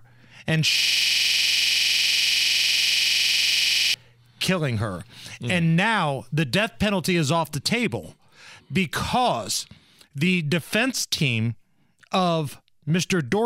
and shot killing her. Mm. And now the death penalty is off the table because the defense team of Mr.